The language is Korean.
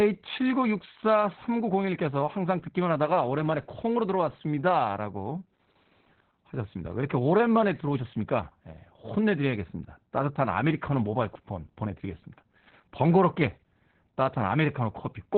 K79643901께서 항상 듣기만 하다가 오랜만에 콩으로 들어왔습니다. 라고 하셨습니다. 왜 이렇게 오랜만에 들어오셨습니까? 예, 혼내드려야겠습니다. 따뜻한 아메리카노 모바일 쿠폰 보내드리겠습니다. 번거롭게 따뜻한 아메리카노 커피